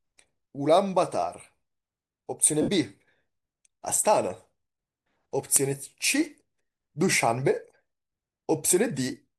Ulaanbaatar. Opzione B, Astana. Opzione C, Dushanbe. Opzione D,